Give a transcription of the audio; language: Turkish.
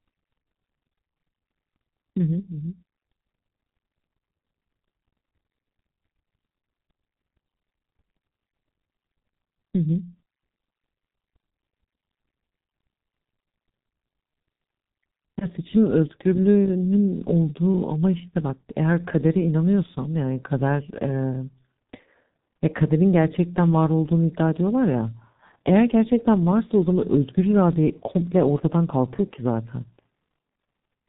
hı hı hı. hı hı. Ya seçim özgürlüğünün olduğu ama işte bak eğer kadere inanıyorsam yani kader e, ya kaderin gerçekten var olduğunu iddia ediyorlar ya. Eğer gerçekten varsa o zaman özgür irade komple ortadan kalkıyor ki zaten.